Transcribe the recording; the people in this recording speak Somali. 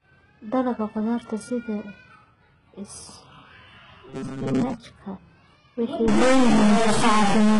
Dalagga khudradda sida isbinaajka waxay leeyihiin nafaqo caafimaad